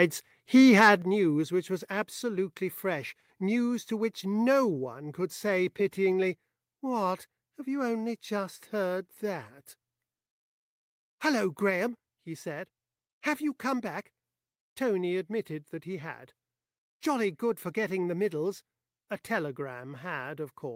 he had news which was absolutely fresh, news to which no one could say pityingly, What, have you only just heard that? Hello, Graham, he said. Have you come back? Tony admitted that he had. Jolly good for getting the middles. A telegram had, of course,